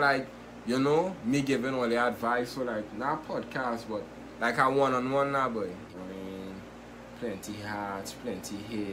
like you know, me giving all the advice, for like, not podcast, but like a one-on-one now, boy. I mean, plenty hearts, plenty